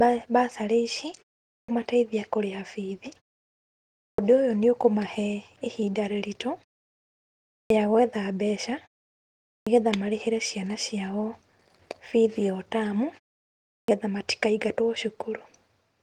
bursary ici kũmateithia kũrĩha bithi. Ũndũ ũyũ nĩ ũkũmahe ihinda rĩritũ rĩa gwetha mbeca nĩ getha marĩhĩre ciana ciao bithi o tamu nĩ getha matikaingatwo cukuru.